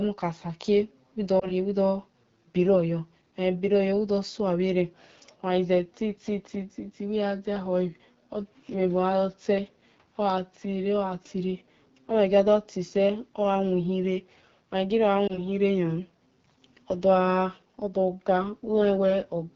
mon ka saku udor biroyor wel do sia bheran oghai ze tititi omhe gii yan sel ogha tire tire ogha wihin re ogha dirio gha win hireni